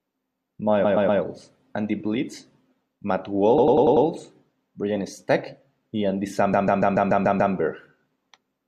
Miles, Andy Blitz, Matt Walsh, Brian Stack, y Andy Samberg.